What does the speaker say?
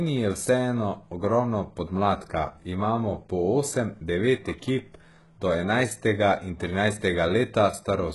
je vseeno ogromno podmladka, imamo po osem, devet ekip do enajstega in trinajstega leta starosti.